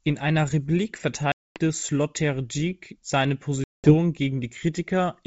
In einer Replik verteidigte Sloterdijk seine Position gegen die Kritiker,